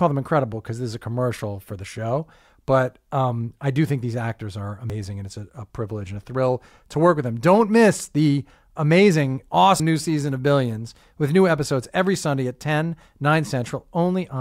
call them incredible because this is a commercial for the show, but um, I do think these actors are amazing, and it's a, a, privilege and a thrill to work with them. Don't miss the amazing, awesome new season of Billions with new episodes every Sunday at 10, 9 Central, only on